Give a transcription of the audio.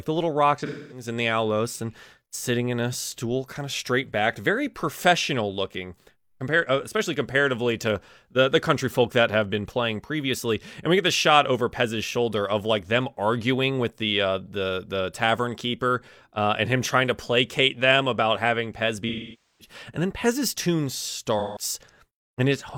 the little rocks and the Aulos and sitting in a stool, kind of straight backed, very professional looking compare, uh, especially comparatively to the the country folk that have been playing previously. And we get the shot over Pez's shoulder of like them arguing with the uh, the the tavern keeper uh, and him trying to placate them about having Pez be And then Pez's tune starts, and it's